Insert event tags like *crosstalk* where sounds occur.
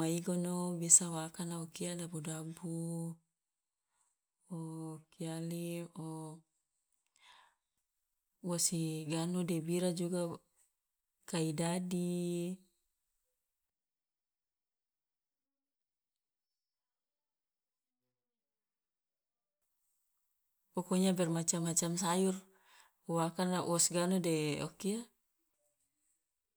ma igono bisa wa akana o kia dabu dabu *hesitation* kiali wo wosi ganu de bira juga kai dadi, pokonya bermacam macam sayur wa akana wo siganu de o kia